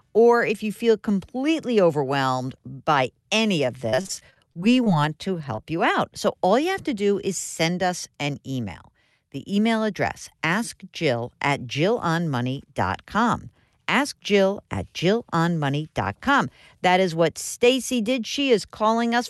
or if you feel completely overwhelmed by any of this, we want to help you out. So all you have to do is send us an email. The email address askjill at jillonmoney.com. Askjill at jillonmoney.com. That is what Stacy did. She is calling us